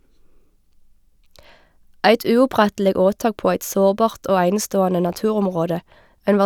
Eit uoppretteleg åtak på eit sårbart og eineståande naturområde, ein